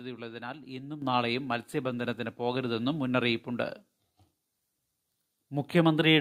സാധ്യതയുള്ളതിനാൽ ഇന്നും നാളെയും മത്സ്യബന്ധനത്തിന് പോകരുതെന്നും മുന്നറിയിപ്പുണ്ട് മുഖ്യമന്ത്രിയുടെ